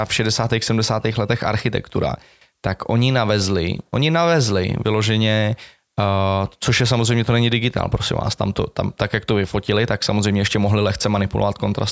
v 60. 70. letech architektura, tak oni navezli, oni navezli vyloženě Uh, což je samozřejmě, to není digitál, prosím vás, tam to, tam, tak jak to vyfotili, tak samozřejmě ještě mohli lehce manipulovat kontrast